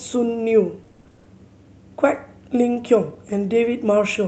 Soon Neo Quek Ling Kiong and David Marshall